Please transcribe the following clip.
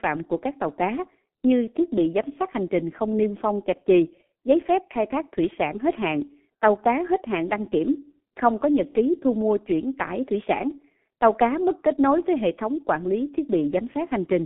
phạm của các tàu cá như thiết bị giám sát hành trình không niêm phong kẹp chì, giấy phép khai thác thủy sản hết hạn, tàu cá hết hạn đăng kiểm, không có nhật ký thu mua chuyển tải thủy sản, tàu cá mất kết nối với hệ thống quản lý thiết bị giám sát hành trình,